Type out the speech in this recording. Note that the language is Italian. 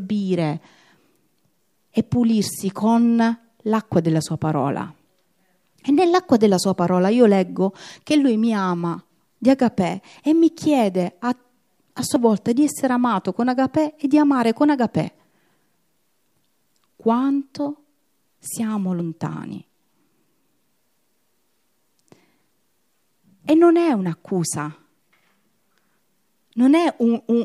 assorbire e pulirsi con l'acqua della sua parola. E nell'acqua della sua parola io leggo che lui mi ama di agapè e mi chiede a, a sua volta di essere amato con agapè e di amare con agapè. Quanto siamo lontani E non è un'accusa, non è un, un,